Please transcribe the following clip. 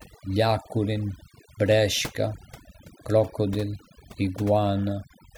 lakuriq, breshka, krokodil, iguana,